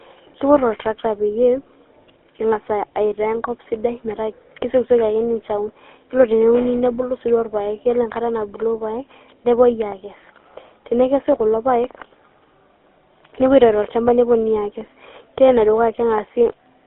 Kipotu oltakitari pee engas aitaa enkop sidai meeta kesiokisioki ake ninche aun. Ore teneuni nebulu sii duo irpaek ore enkata nabulu irpaek nepuoi akes tenekesi kulo paek nipoi aitayu tolchamba nepuoninui akes. Ore ene dukuya kengasi